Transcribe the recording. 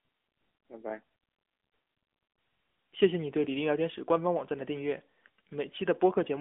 拜拜。谢谢你对李丁聊天室官方网站的订阅，每期的播客节